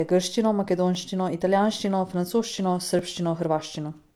grščino, makedonščino, italijanščino, francoščino, srbščino, hrvaščino...